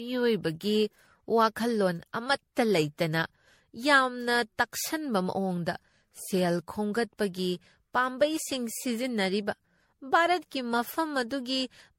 ꯃꯤꯑꯣꯏꯕꯒꯤ ꯋꯥꯈꯜꯂꯣꯟ ꯑꯃꯠꯇ ꯂꯩꯇꯅ ꯌꯥꯝꯅ ꯇꯛꯁꯟꯕ ꯃꯥꯋꯣꯡꯗ ꯁꯦꯜ ꯈꯣꯝꯒꯠꯄꯒꯤ ꯄꯥꯝꯕꯩꯁꯤꯡ ꯁꯤꯖꯤꯟꯅꯔꯤꯕ ꯚꯥꯔꯠꯀꯤ ꯃꯐꯝ ꯑꯗꯨꯒꯤ